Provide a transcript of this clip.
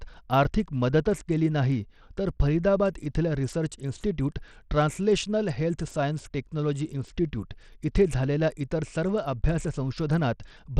आर्थिक मदतच केली नाही तर फरिदाबाद इथल्या research institute translational health science technology institute इथे झालेल्या इतर सर्व अभ्यास संशोधनात